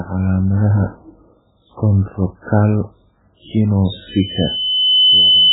calaamadaha Chondrocalcinosika labad?